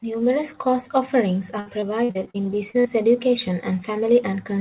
Numerous course offerings are provided in business education and family and